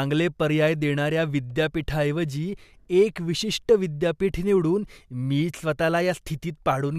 चांगले पर्याय देणाऱ्या विद्यापीठाऐवजी एक विशिष्ट विद्यापीठ निवडून मीच स्वतःला या स्थितीत पाडून